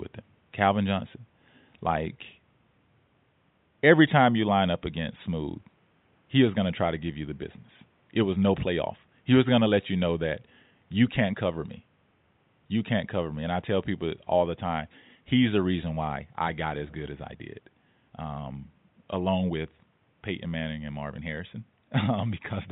with him, Calvin Johnson. Like every time you line up against Smooth, he was going to try to give you the business. It was no playoff. He was going to let you know that you can't cover me. You can't cover me. And I tell people all the time, he's the reason why I got as good as I did, um, along with Peyton Manning and Marvin Harrison. um, because